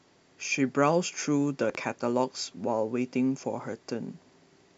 she browsed through the catalogues while waiting for her turn